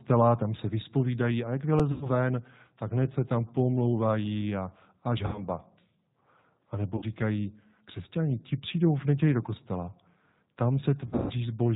kostela, tam se vyspovídají a jak vylezou ven, tak hned se tam pomlouvají a až hamba. A nebo říkají, křesťani, ti přijdou v neděli do kostela, tam se tváří zbožně,